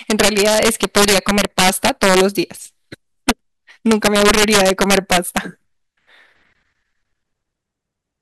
en realidad es que podría comer pasta todos los días. Nunca me aburriría de comer pasta,